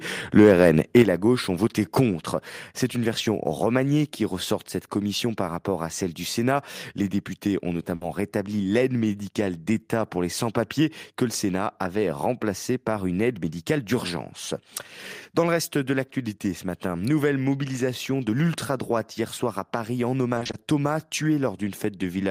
Le RN et la gauche ont voté contre. C'est une version remaniée qui ressort de cette commission par rapport à celle du Sénat. Les députés ont notamment rétabli l'aide médicale d'État pour les sans-papiers que le Sénat avait remplacé par une aide médicale d'urgence. Dans le reste de l'actualité ce matin, nouvelle mobilisation de l'ultra-droite hier soir à Paris en hommage à Thomas, tué lors d'une fête de village